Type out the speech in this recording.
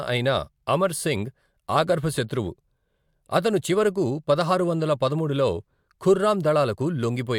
అయిన అమర్ సింగ్ ఆగర్భ శత్రువు, అతను చివరకు పదహారు వందల పదమూడులో ఖుర్రామ్ దళాలకు లొంగిపోయాడు.